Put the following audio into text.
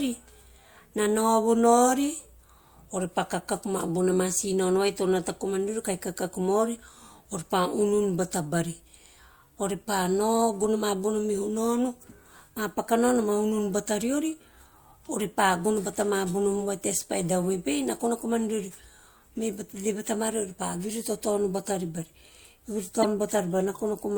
na naovo naori pa kakaku ma bon a ma si pea naono vai to nata komana ni viori kahi kakaku mau ori ore pa unun bata bari, ore pa nao gono ma bona meho naono, ama paka naono ma unun bata riori ove pa gono bata ma bono hum va teo spider web ei, na kona komana ni riori de bata mari ove pa viru tataono batari bari viru tataono batari bari, na kona komana